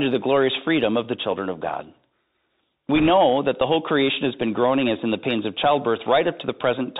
into the glorious freedom of the children of God. We know that the whole creation has been groaning as in the pains of childbirth right up to the present